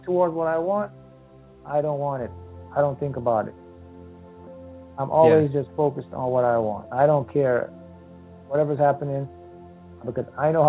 towards what I want, I don't want it. I don't think about it. I'm always yeah. just focused on what I want. I don't care whatever's happening because I know how